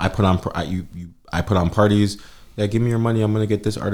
I put on I, you, you I put on parties. Yeah, give me your money. I'm gonna get this artist